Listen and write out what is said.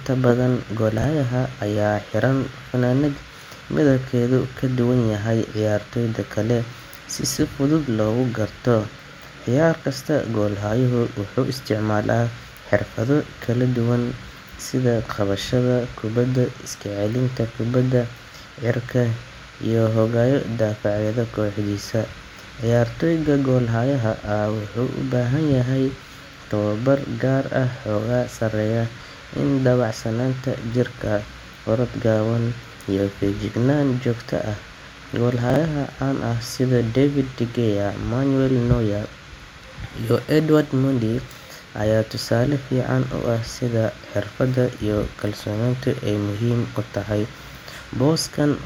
inta badan goalhay aya hiraan fanadad midabkedu kaduwan yahay ciyartoyda kale si sifudud logikarto ciyar kasta goal hayu wuxu isticmala hirfado kaladuwan sidha qabadhada kubada iskacelinta kubada cirka iyo hogayo difacyo gudihisa, ciyartoyda goalhayaha ah wuxu ubahanyahay tawabar gaar ah wuxoga sareyo inu dawacsananta jirka orad gawan iyo fayajignana jogta ah, golayahaya can ah sidha devid manua noya iuo edward mundi aya tusale fican u aj sidha hirfada iyo kalsoninta ay muxiim u tahay, boska